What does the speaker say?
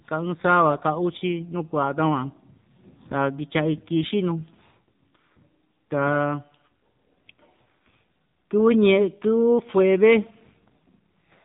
ka ɨɨn sava ka ɨɨn sava ka uchi nuu kua takuan ta kicha' kixi nuu ta kɨvɨ ñer kɨvɨ fueve